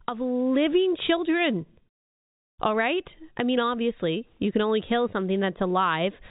of living children. All right? I mean, obviously, you can only kill something that's alive.